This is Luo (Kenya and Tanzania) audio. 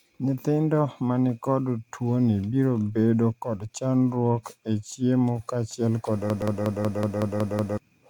Nyithindo manikod tuoni biro bedo kod chandruok e chiemo kachiel kod